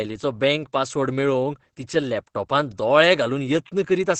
बायलेचो bank password मेळोवंक तिच्या लॅपटॉपांत दोळे घालून यत्न करीत आसात.